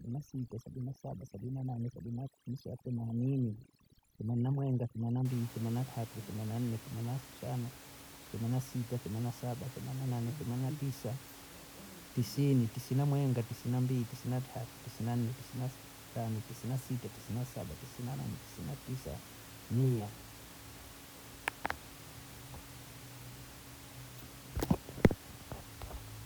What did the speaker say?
sabina sita sabina saba sabina nane sabina tisa themanini, themanina mwenga themanina mbili themanina tatu themanina nne themanina shano themanina sita themanina saba themanina nane themanina tisa tisini, tisina mwenga tisina mbili tisina tatu tisina nne tisina tano tisina sita tisina saba tisina nane tisina tisa mia.